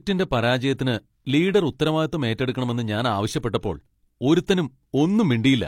പരാജയത്തിന് ലീഡർ ഉത്തരവാദിത്തം ഏറ്റെടുക്കണമെന്ന് ഞാൻ ആവശ്യപ്പെട്ടപ്പോൾ ഒരുത്തനും ഒന്നും മിണ്ടിയില്ല.